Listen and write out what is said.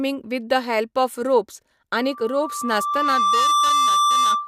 with the help of ropes आनीक ropes नासतना दोरखंड नासतना